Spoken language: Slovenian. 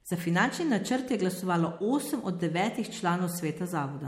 Za finančni načrt je glasovalo osem od devetih članov sveta zavoda.